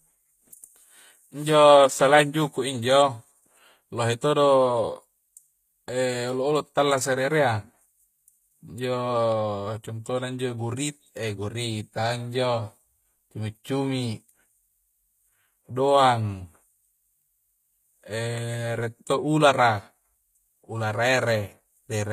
Injo salahi juku' injo lohe todo holo-holo tallasa ri area. injo contohna njo gurit gurita injo cumi-cumi, doang, rie to ulara, ulara ere rele